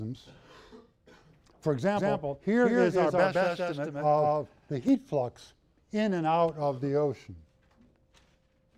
For example, here is our best estimate of the heat flux in and out of the ocean.